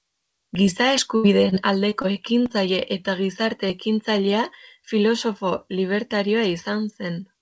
Giza eskubideen aldeko ekintzaile eta gizarte-ekintzailea, filosofo libertarioa izan zen.